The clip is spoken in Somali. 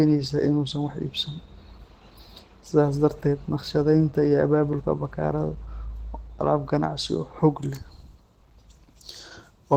keenaysa inuusan wax iibsan. Sidaas darteed, naqshadeynta iyo abaabulka bakhaaradu waa aalad ganacsi oo xoog leh oo